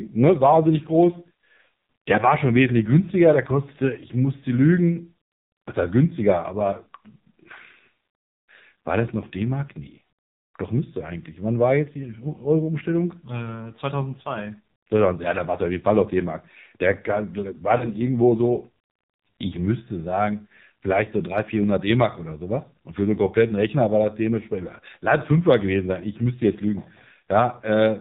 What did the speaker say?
ne, war also nicht groß. Der war schon wesentlich günstiger. Der kostete, ich musste lügen. Was heißt günstiger? Aber war das noch D-Mark? Nee. Doch müsste eigentlich. Wann war jetzt die Euro-Umstellung? Äh, 2002. 2000, ja, da war es auf jeden Fall noch D-Mark. Der war dann irgendwo so, ich müsste sagen, vielleicht so 300, 400 D-Mark oder sowas. Und für so einen kompletten Rechner war das dementsprechend, lass es 5 gewesen sein, ich müsste jetzt lügen. Ja, äh,